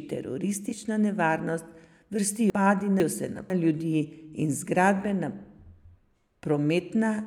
teroristična nevarnost, vrstijo se napadi na ljudi in zgradbe, na prometna